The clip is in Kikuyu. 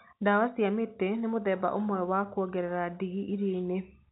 Ndawa cia mĩtĩ nĩ mũthemba ũmwe wa kwongerera ndigi irio-inĩ.